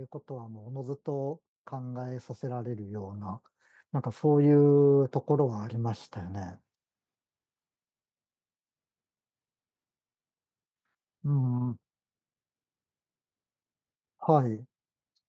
いうことはもうおのずと考えさせられるような、なんかそういうところはありましたよね。うん、はい。